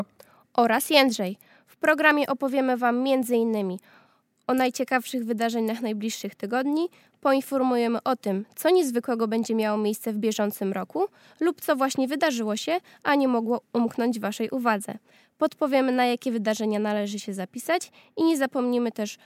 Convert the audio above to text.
oraz Jędrzej. W programie opowiemy Wam m.in. o najciekawszych wydarzeniach najbliższych tygodni, poinformujemy o tym, co niezwykłego będzie miało miejsce w bieżącym roku lub co właśnie wydarzyło się, a nie mogło umknąć Waszej uwadze. Podpowiemy, na jakie wydarzenia należy się zapisać i nie zapomnimy też